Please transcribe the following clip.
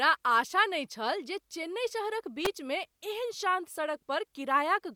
आशा नहि छल जे चेन्नई शहरक बीचमे एहन शान्त सड़क पर किरायाक